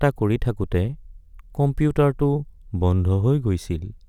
এটা কৰি থাকোঁতে কম্পিউটাৰটো বন্ধ হৈ গৈছিল।